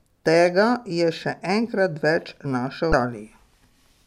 Tega je še enkrat več našel Italiji.